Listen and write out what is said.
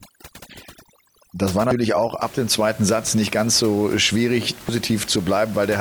Das war natürlich auch ab dem zweiten Satz nicht ganz so schwierig, positiv zu bleiben, weil der